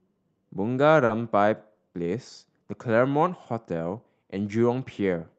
Bunga Rampai Place The Claremont Hotel and Jurong Pier